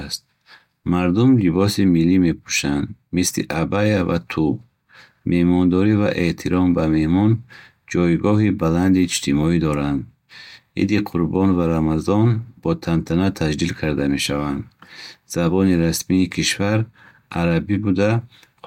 Мардум либоси миллӣ мепӯшанд, мисли абая ва туб. Меҳмондорӣ ва эҳтиром ба меҳмон ҷойгоҳи баланди иҷтимоӣ доранд. Иди Қурбон ва Рамазон бо тантана таҷлил карда мешаванд. Забони расмии кишвар арабӣ буда,